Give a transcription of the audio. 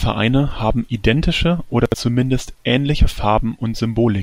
Vereine haben identische oder zumindest ähnliche Farben und Symbolik.